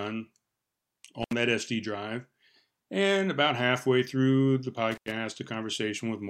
done on that SD drive. And about halfway through the podcast, a conversation with